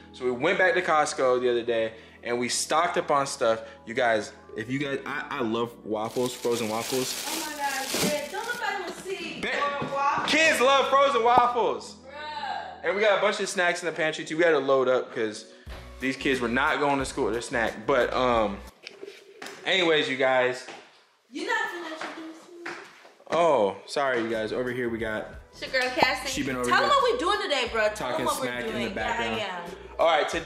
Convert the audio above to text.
So we went back to Costco the other day and we stocked up on stuff. You guys, if you guys, I, I love waffles, frozen waffles. Oh my God, yeah. Don't nobody see waffles. Kids love frozen waffles. Bruh. And we got a bunch of snacks in the pantry too. We had to load up because these kids were not going to school. with a snack. But um, anyways, you guys, Oh, sorry, you guys. Over here we got. It's your girl Cassy. She been over Tell here. Tell what we doing today, bro. Tell talking smack in the background. Yeah, yeah. All right,